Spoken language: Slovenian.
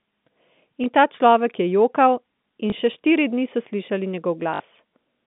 In ta človek je jokal, in še štiri dni so slišali njegov glas.